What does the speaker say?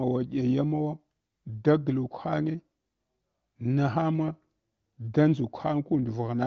mawa yaya mawa da gluk hange nahangma da ndʒukhang kund vaghna